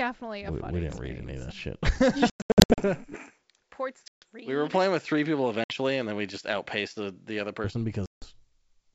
definitely a we, fun We didn't experience. read any of that shit. reports read. We were playing with three people eventually, and then we just outpaced the, the other person because